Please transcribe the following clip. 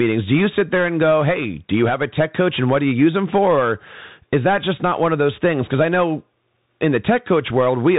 meetings, do you sit there and go, hey, do you have a tech coach and what do you use them for? Or is that just not one of those things? Because I know in the tech coach world, we